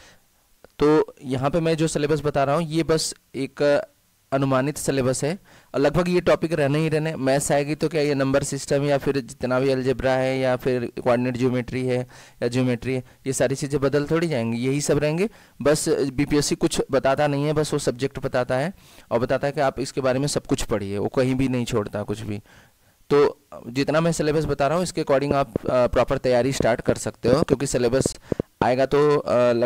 तो यहाँ पे मैं जो सिलेबस बता रहा हूँ ये बस एक अनुमानित सिलेबस है लगभग ये टॉपिक रहने ही रहने मैथ्स आएगी तो क्या ये नंबर सिस्टम या फिर जितना भी अलजेब्रा है या फिर कोऑर्डिनेट ज्योमेट्री है या ज्योमेट्री है ये सारी चीज़ें बदल थोड़ी जाएंगी यही सब रहेंगे बस बीपीएससी कुछ बताता नहीं है बस वो सब्जेक्ट बताता है और बताता है कि आप इसके बारे में सब कुछ पढ़िए वो कहीं भी नहीं छोड़ता कुछ भी तो जितना मैं सिलेबस बता रहा हूँ इसके अकॉर्डिंग आप प्रॉपर तैयारी स्टार्ट कर सकते हो क्योंकि सिलेबस आएगा तो